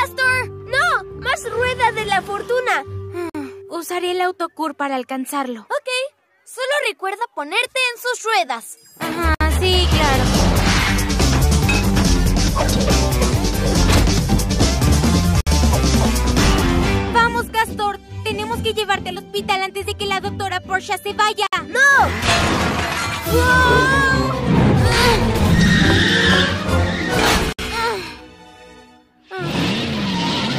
Castor! ¡No! ¡Más rueda de la fortuna! Usaré el autocur para alcanzarlo. Ok. Solo recuerda ponerte en sus ruedas. Ajá, sí, claro. ¡Vamos, Castor! Tenemos que llevarte al hospital antes de que la doctora Porsche se vaya. ¡No!